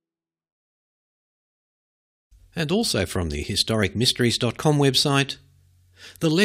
and also from the historicmysteries.com website, The